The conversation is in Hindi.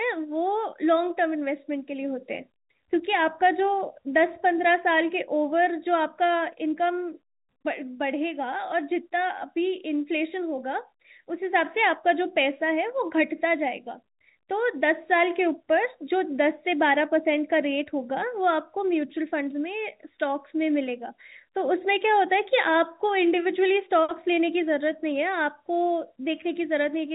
वो लॉन्ग टर्म इन्वेस्टमेंट के लिए होते हैं क्योंकि आपका जो दस पंद्रह साल के ओवर जो आपका इनकम बढ़ेगा और जितना अभी इन्फ्लेशन होगा उस हिसाब से आपका जो पैसा है वो घटता जाएगा तो दस साल के ऊपर जो दस से बारह परसेंट का रेट होगा वो आपको म्यूचुअल फंड्स में स्टॉक्स में मिलेगा तो उसमें क्या होता है कि आपको इंडिविजुअली स्टॉक्स लेने की जरूरत नहीं है आपको देखने की जरूरत नहीं है कि